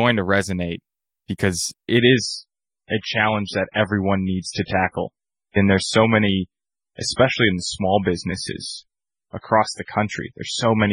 going to resonate because it is a challenge that everyone needs to tackle. And there's so many, especially in the small businesses across the country, there's so many